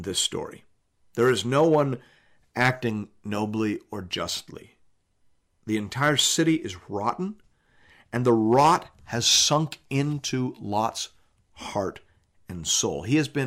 this story. There is no one acting nobly or justly. The entire city is rotten, and the rot has sunk into Lot's heart and soul. He has been